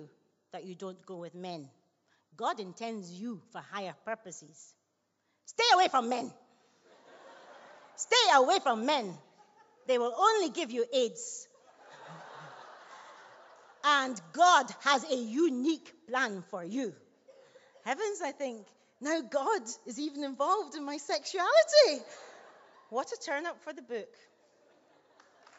that you don't go with men. God intends you for higher purposes. Stay away from men. Stay away from men. They will only give you AIDS. and God has a unique plan for you. Heavens, I think, now God is even involved in my sexuality. What a turn up for the book.